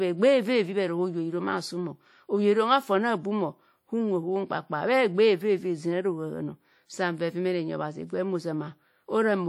ebhoa egbee eveve bhe ro hoyua hirom aasum o, oyuna hirom afon abum nhohda unkpakpa bha egbee evevev hesin ara hohahan